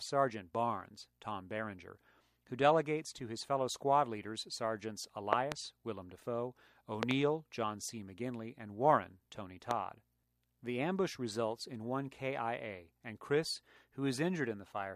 Sergeant Barnes, Tom Berenger, who delegates to his fellow squad leaders Sergeants Elias, Willem Dafoe, O'Neill, John C. McGinley, and Warren, Tony Todd. The ambush results in one KIA, and Chris, who is injured in the firefight,